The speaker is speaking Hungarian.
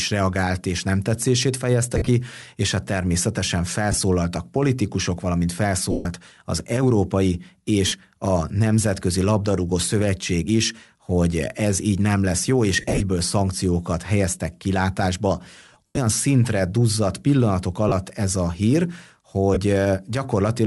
is reagált és nem tetszését fejezte ki, és hát természetesen felszólaltak politikusok, valamint felszólalt az európai és a Nemzetközi Labdarúgó Szövetség is, hogy ez így nem lesz jó, és egyből szankciókat helyeztek kilátásba. Olyan szintre duzzadt pillanatok alatt ez a hír, hogy gyakorlatilag